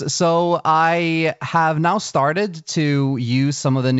So I have now started to use some of the